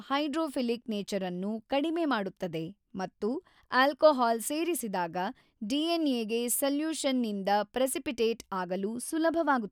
Hydrophilic nature ಅನ್ನು ಕಡಿಮೆ ಮಾಡುತ್ತದೆ ಮತ್ತು ಆಲ್ಕೋಹಾಲ್ ಸೇರಿಸಿದಾಗ ಡಿ.ಎನ್.ಎಗೆ ಸೊಲ್ಯೂಶನ್ ನಿಂದ ಪ್ರೆಸಿಪಿಟೇಟ್ ಆಗಲು ಸುಲಭವಾಗುತ್ತದೆ.